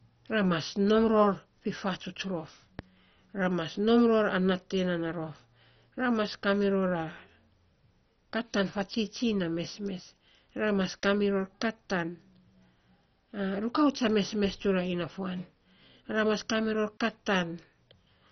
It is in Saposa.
ra mas nom ror fifatsuts rof, ra mas nom ror a nat tiya nan a rof. Ra mas kamiror kat tan fatsitsi na mesmes. Ra mas kamiror kat tan rukauts a mesmes tsura inafuan. Ra mas kamiror kat tan